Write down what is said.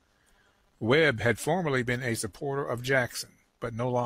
Webb had formerly been a supporter of Jackson, but no